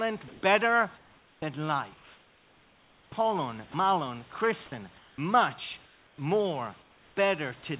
better than life. Polon, Malon, Christen, much more better to